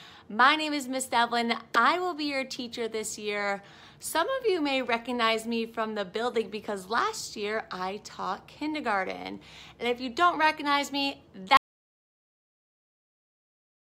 My name is Miss Devlin. I will be your teacher this year. Some of you may recognize me from the building because last year I taught kindergarten. And if you don't recognize me, that's